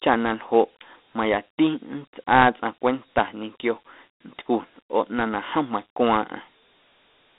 chaꞌ na ljoꞌ mayati nntsꞌaa tsꞌaⁿ cwenta ñequio ntycu oo ꞌnaⁿ na jom macwaaⁿꞌaⁿ